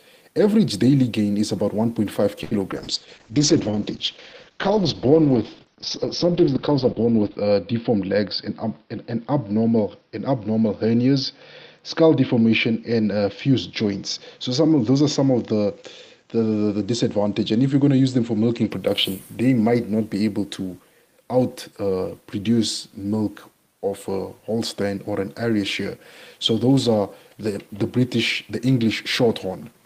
Average daily gain is about 1.5 kilograms. Disadvantage calves born with uh, sometimes the calves are born with uh, deformed legs and, um, and, and, abnormal and abnormal hernias, skull deformation, and uh, fused joints. So some of those are some of the the, the, the disadvantage. And if you're going to use them for milking production, they might not be able to out uh, produce milk of a Holstein or an Ayrshire. So those are the, the British, the English Shorthorn